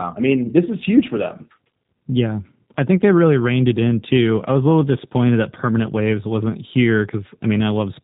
I mean, this is huge for them. Yeah. I think they really reined it in too. I was a little disappointed that Permanent Waves wasn't here because I mean I love